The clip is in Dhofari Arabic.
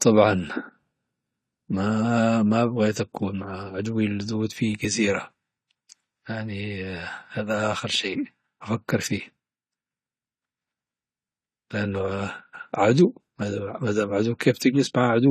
طبعا ما مابغيت أكون مع عدوي اللدود في جزيرة. هذا آخر شي أفكر فيه. لأنه هذا عدو. ما دام عدو، كيف تجلس مع